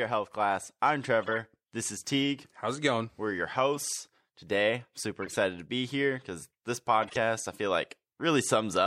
your health class. I'm Trevor. This is Teague. How's it going? We're your hosts today. I'm super excited to be here because this podcast, I feel like, really sums up